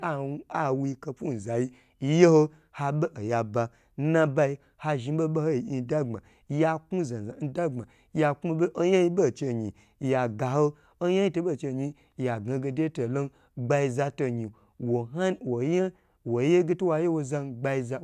awo kopu nza yi, yi ye ho habe oya ba nnabayi ha zhn boboyi nyi nda gbma akun zna zna ndagbma yaku be oyan yi be che yin yagaho oyan yito bo chei yagna hoge deye tolon gbayi za to yin wo ha wo yan ge to wa yewo zan